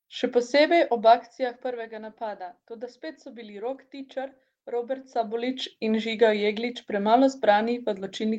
Še posebej ob akcijah prvega napada, toda spet so bili Rok Tičar, Robert Sabolič in Žiga Jeglič premalo zbrani v odločilnih